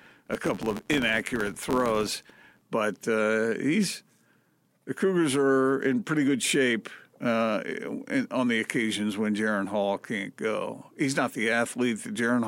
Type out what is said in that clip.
a couple of inaccurate throws. But uh, he's the Cougars are in pretty good shape uh, on the occasions when Jaren Hall can't go. He's not the athlete that Jaren